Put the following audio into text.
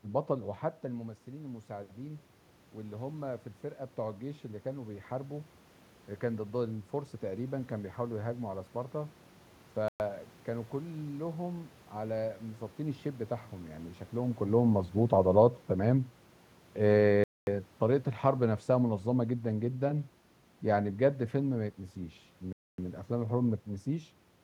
البطل وحتى الممثلين المساعدين واللي هم في الفرقة بتوع الجيش اللي كانوا بيحاربوا كان ضد الفرس تقريبا كان بيحاولوا يهاجموا على سبارتا فكانوا كلهم على مظبطين الشيب بتاعهم يعني شكلهم كلهم مظبوط عضلات تمام آه، طريقة الحرب نفسها منظمة جدا جدا يعني بجد فيلم ما يتنسيش من من افلام الحروب ما يتنسيش